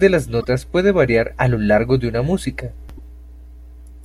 de las notas puede variar a lo largo de una música.